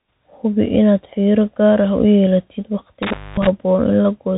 Hubi inaad fiiro gaar ah u yeelatid wakhtiga habboon in la